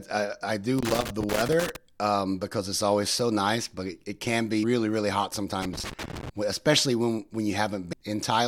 I, I do love the weather um, because it's always so nice, but it, it can be really, really hot sometimes, especially when, when you haven't in Thailand